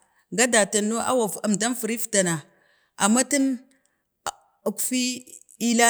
ga detain awu, ɗandan virif da na amatin a'a əkfi layi